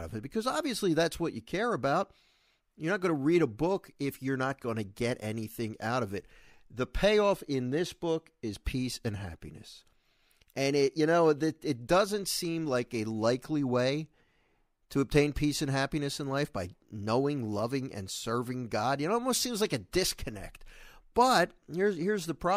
of it because obviously that's what you care about you're not going to read a book if you're not going to get anything out of it the payoff in this book is peace and happiness and it you know it, it doesn't seem like a likely way to obtain peace and happiness in life by knowing, loving, and serving God. You know, it almost seems like a disconnect. But here's here's the